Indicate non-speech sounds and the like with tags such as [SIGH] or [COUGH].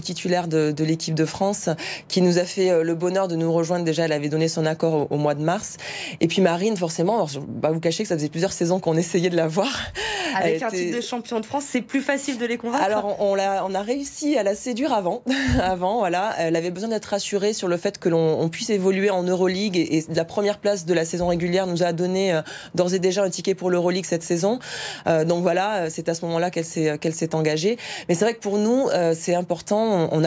titulaire de, l'équipe de France, qui nous a fait le bonheur de nous rejoindre. Déjà, elle avait donné son accord au, mois de mars. Et puis Marine, forcément, alors, vais pas vous cacher que ça faisait plusieurs saisons qu'on essayait de la voir. Avec un titre de champion de France, c'est plus facile de les convaincre. Alors on, on a réussi à la séduire avant. [LAUGHS] [LAUGHS] avant, voilà, elle avait besoin d'être rassurée sur le fait que l'on puisse évoluer en Euroleague et, la première place de la saison régulière nous a donné euh, d'ores et déjà un ticket pour l'Euroleague cette saison. Euh, donc voilà, euh, c'est à ce moment-là qu'elle s'est qu'elle s'est engagée. Mais c'est vrai que pour nous, c'est important. On,